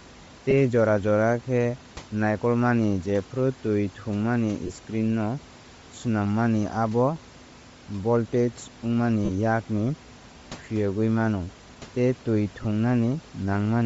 Tei jora jora khe naikolmani jephru twi thwngmani screen no swnammani abo boltage wngmani yakni phiyogwi mano. Tei twi thwngnani nangmani